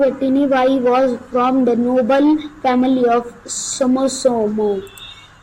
Komaibatiniwai was from the noble family of Somosomo.